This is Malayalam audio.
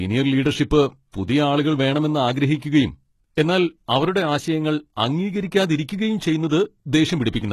സീനിയർ ലീഡർഷിപ്പ് പുതിയ ആളുകൾ വേണമെന്ന് ആഗ്രഹിക്കുകയും എന്നാൽ അവരുടെ ആശയങ്ങൾ അംഗീകരിക്കാതിരിക്കുകയും ചെയ്യുന്നത് ദേഷ്യം പിടിപ്പിക്കുന്നതാണ്